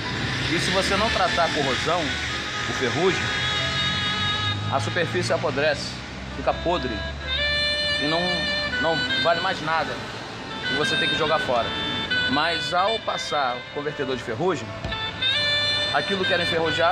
E se você não tratar a corrosão, o ferrugem, a superfície apodrece, fica podre e não, não vale mais nada. E você tem que jogar fora. Mas ao passar o convertedor de ferrugem, aquilo que era enferrujado